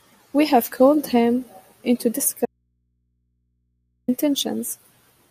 We have called him in to discuss intentions.